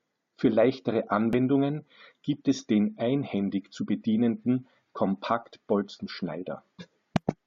Für leichtere Anwendungen gibt es den einhändig zu bedienenden Kompakt-Bolzenschneider.